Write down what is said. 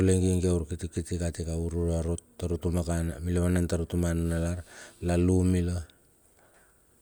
tole gigie a urkitikiti katika urure arot tar utumaka, mila wanan tar utumaka nanalar, lalu mila.